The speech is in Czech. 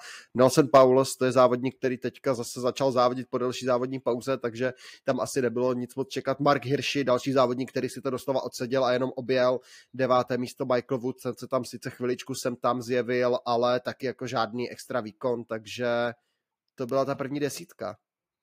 Nelson Paulos, to je závodník, který teďka zase začal závodit po delší závodní pauze, takže tam asi nebylo nic moc čekat. Mark Hirschi, další závodník, který si to doslova odseděl a jenom objel deváté místo Michael Wood, ten se tam sice chviličku sem tam zjevil, ale taky jako žádný extra výkon, takže to byla ta první desítka.